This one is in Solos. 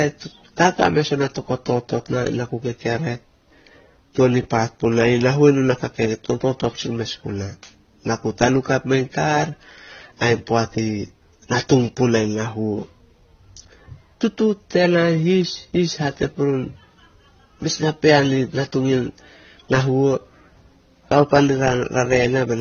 kaka mes ona to go totot na, na ku kekerek tuan i paat puna ih. Na huenu naka k totot mes sin guna. Na ku tanukap mein kar ain poat i natung punai na huo. Tutuut tena i his-his, hate purun, mes napean i natung in na huo. Kao pan ri ra- rare na bai